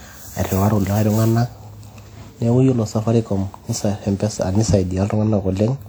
airriwaa irkulikae tung'anak neeku yiolo safaricom nisaidia iltung'anak oleng